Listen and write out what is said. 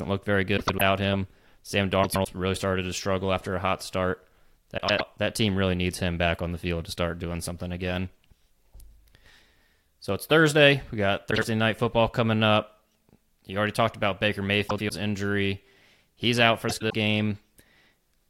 looked very good without him. Sam Darnold's really started to struggle after a hot start. That uh, that team really needs him back on the field to start doing something again. So it's Thursday. We got Thursday night football coming up. You already talked about Baker Mayfield's injury. He's out for this game.